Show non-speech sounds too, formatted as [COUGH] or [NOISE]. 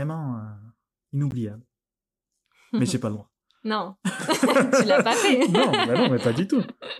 vraiment inoubliables [LAUGHS] mais j'ai pas le droit non [LAUGHS] tu l'as pas fait non bah non mais pas du tout